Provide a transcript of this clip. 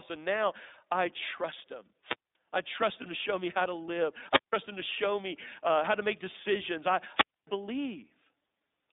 and now I trust Him. I trust Him to show me how to live. trust Him to show me uh, how to make decisions. I, believe.